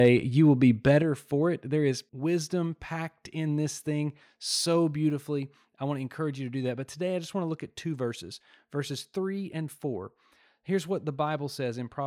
You will be better for it. There is wisdom packed in this thing so beautifully. I want to encourage you to do that. But today I just want to look at two verses, verses 3 and 4. Here's what the Bible says in